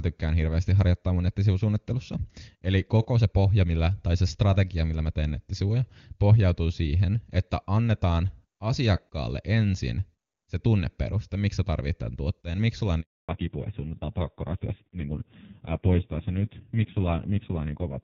tykkään hirveästi harjoittaa mun nettisivusuunnittelussa. Eli koko se pohja, millä, tai se strategia, millä mä teen nettisivuja, pohjautuu siihen, että annetaan asiakkaalle ensin se tunneperuste, miksi sä tarvit tämän tuotteen, miksi sulla on kova kipu, että sun on pakko ratkaista, niin kun, ää, poistaa se nyt, miksi sulla, miksi sulla on niin kova